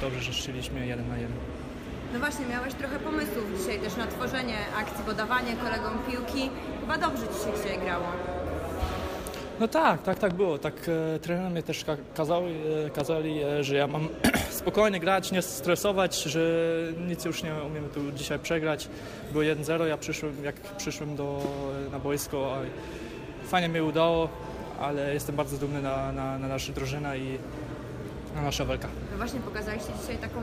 dobrze, że strzeliśmy jeden na jeden. No właśnie, miałeś trochę pomysłów dzisiaj też na tworzenie akcji, podawanie kolegom piłki. Chyba dobrze Ci się dzisiaj grało. No tak, tak, tak było. Tak e, trener mnie też kazali, e, kazali e, że ja mam spokojnie grać, nie stresować, że nic już nie umiem tu dzisiaj przegrać. Było 1-0, ja przyszłem, jak przyszłem do, e, na boisko, fajnie mi udało, ale jestem bardzo dumny na, na, na naszą drużynę i świetna nasza walka. No właśnie pokazaliście dzisiaj taką